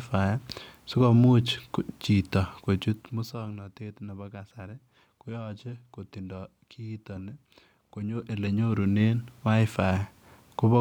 fidelity] sikomuuch chitoo kochuut musangnatet nebo kasari koyachei kotindai kiiy tanii konyoor ole nyorunen [wireless fidelity] ko bo